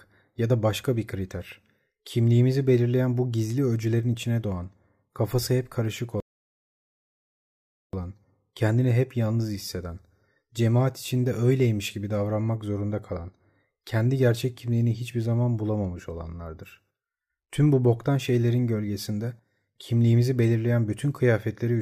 ya da başka bir kriter. Kimliğimizi belirleyen bu gizli öcülerin içine doğan, kafası hep karışık olan, kendini hep yalnız hisseden, cemaat içinde öyleymiş gibi davranmak zorunda kalan, kendi gerçek kimliğini hiçbir zaman bulamamış olanlardır. Tüm bu boktan şeylerin gölgesinde kimliğimizi belirleyen bütün kıyafetleri